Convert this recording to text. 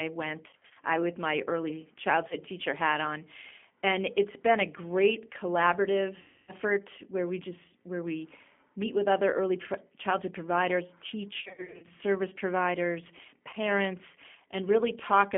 went, I with my early childhood teacher hat on, and it's been a great collaborative effort where we just where we meet with other early pro- childhood providers, teachers, service providers, parents, and really talk